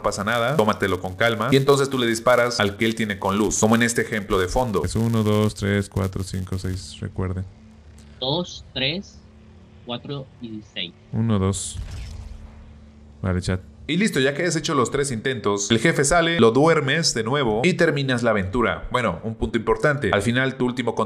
pasa nada. Tómatelo con calma. Y entonces tú le disparas al que él tiene con luz. Como en este ejemplo de fondo. Es 1, 2, 3, 4, 5, 6, recuerden. 2, 3, 4 y 6. 1, 2. Vale, chat. Y listo, ya que has hecho los tres intentos, el jefe sale, lo duermes de nuevo y terminas la aventura. Bueno, un punto importante, al final tu último